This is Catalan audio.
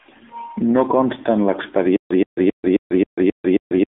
No consta en l'expedient